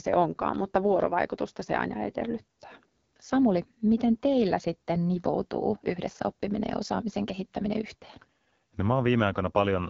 se onkaan, mutta vuorovaikutusta se aina edellyttää. Samuli, miten teillä sitten nivoutuu yhdessä oppiminen ja osaamisen kehittäminen yhteen? No mä oon viime aikoina paljon